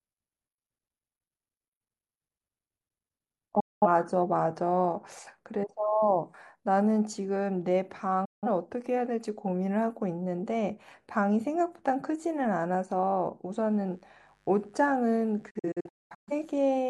어, 맞아, 맞아. 그래서 나는 지금 내 방을 어떻게 해야 될지 고민을 하고 있는데, 방이 생각보다 크지는 않아서 우선은 옷장은 그 방